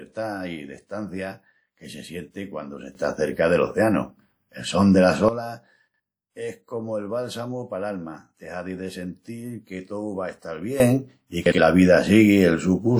libertá i destancia que se sienti quandu s'está cerca del océanu. El son delas olas es comu el bálsamu pal alma, te hazi de sentil que tou va a estal bien i que la vida sigui el su cussu